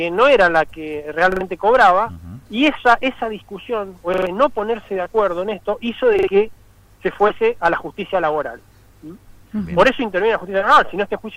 no era la que realmente cobraba, y esa, esa discusión o ese no ponerse de acuerdo en esto hizo de que se fuese a la justicia laboral. ¿Mm? Por eso interviene la justicia laboral, si no este juicio,